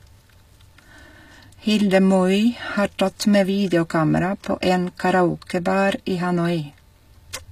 Hilde Moi har tatt med videokamera på en karaokebar i Hanoi.